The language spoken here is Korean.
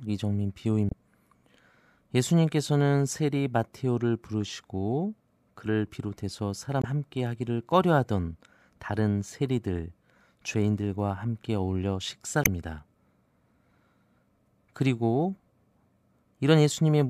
이정민 비오입니다. 예수님께서는 세리 마테오를 부르시고 그를 비롯해서 사람들이 함께 하기를 꺼려하던 다른 세리들, 죄인들과 함께 어울려 식사를 하십니다. 그리고 이런 예수님의